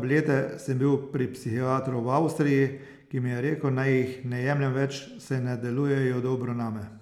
tablete, sem bil pri psihiatru v Avstriji, ki mi je rekel, naj jih ne jemljem več, saj ne delujejo dobro name.